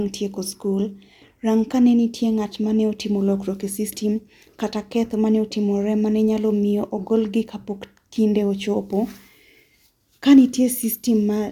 tieko sikul. Rang kane nitie ng'at mane otimo lokruok e system kata keth mane otimore mane nyalo miyo ogol gi kapok kinde ochopo. Kanitie system